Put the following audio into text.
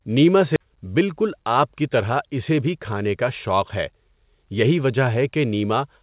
نیما سے بالکل آپ کی طرح اسے بھی کھانے کا شوق ہے۔ یہی وجہ ہے کہ نیما